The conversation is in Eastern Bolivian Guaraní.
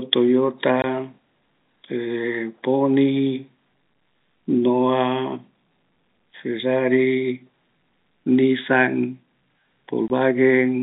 Toyota, ˂hesitation˃ poni, Noa Ferrari, Nissan, Volvagen,